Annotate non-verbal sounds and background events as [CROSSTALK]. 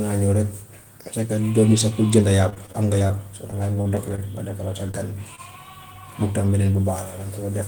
naa ñëw rek, su fekkee ne doo mus a pour jënd yàpp am nga yàpp, so dangay ñëw dog rek nga defaral sa gan bi [NOISE] boobu tam beneen bu baax la danga ko def